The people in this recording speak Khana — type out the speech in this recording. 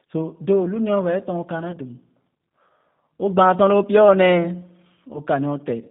so doo lu nee wa tɔŋ kaana o gba tɔr loo pya o nee ka nee o te